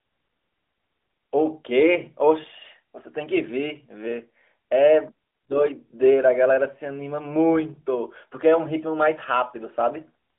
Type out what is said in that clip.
O quê? Oxe, você tem que vir, ver. É doideira, a galera se anima muito. Porque é um ritmo mais rápido, sabe?